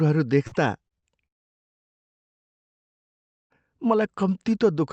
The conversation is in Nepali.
देख्ता मलाई कम्ती त दुःख